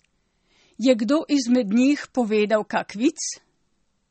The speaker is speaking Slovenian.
Je kdo izmed njih povedal kak vic?